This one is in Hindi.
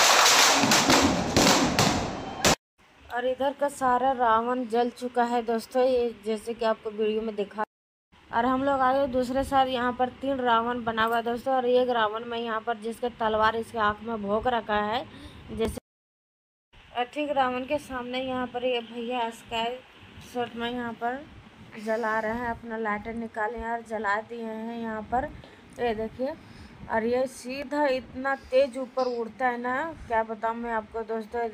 और इधर का सारा रावण जल चुका है दोस्तों ये जैसे कि आपको वीडियो में दिखा और हम लोग आए दूसरे साल यहाँ पर तीन रावण बना हुआ है दोस्तों और एक रावण में यहाँ पर जिसके तलवार इसके आँख में भोग रखा है जैसे और ठीक रावण के सामने यहाँ पर ये भैया स्काई शर्ट में यहाँ पर जला रहे हैं अपना लाइटर निकाले और जला दिए हैं यहाँ पर ये देखिए और ये सीधा इतना तेज ऊपर उड़ता है ना क्या बताऊँ मैं आपको दोस्तों